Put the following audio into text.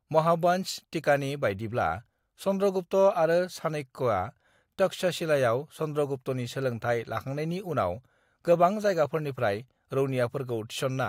महावंश टीकानि बायदिब्ला, चन्द्रगुप्त आरो चाणक्यया तक्षशिलायाव चन्द्रगुप्तनि सोलोंथाय लाखांनायनि उनाव गोबां जायगाफोरनिफ्राय रौनियाफोरखौ थिसन्ना